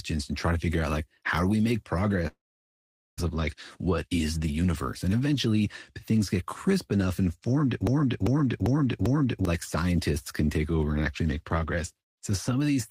and trying to figure out like, how do we make progress of like, what is the universe? And eventually things get crisp enough and formed well like scientists can take over and actually make progress. So some of these